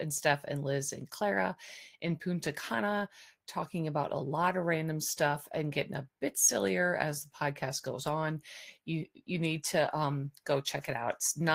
and Steph and Liz and Clara in Punta Cana, talking about a lot of random stuff and getting a bit sillier as the podcast goes on, you you need to um, go check it out. It's